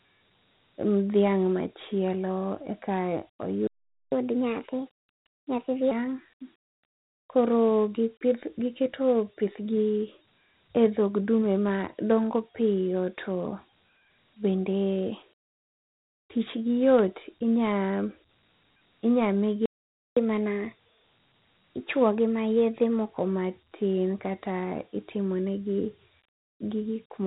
dhiang machielo eka oyud nyathi , nyathi dhiang .Koro gi keto pith gi e dhog dume ma dongo piyo to bende tich gi yot inya inya mi gi mana, ichuogi mana yedhe moko ma tin kata itimo ne gi gik